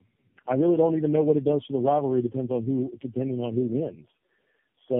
I really don't even know what it does for the rivalry. Depends on who, depending on who wins.